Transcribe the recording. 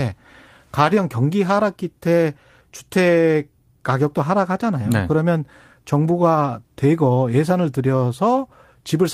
가령 경기 하락기 때 주택 가격도 하락하잖아요. 네. 그러면 정부가 대거 예산을 들여서 집을